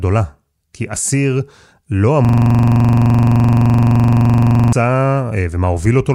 גדולה, כי אסיר לא אמור עשה אה, ומה הוביל אותו